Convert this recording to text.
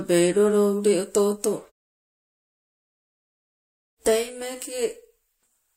elo loo ule oto oto tei meeke